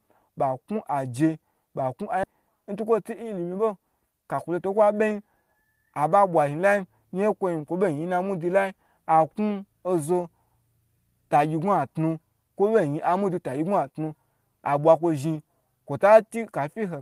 ba knu aje ba knu ayaho ntukwo tu nilimi bo kakule to nkwa beyin ho ba gye ayi bwa zhi layi yan ye kwo yi kwo bei yin na na muduyi layi, aknu oza tagyiyi n gunha tnu kwoi ba yin tagyi ngun tnu habwa kwo zhi kafin ho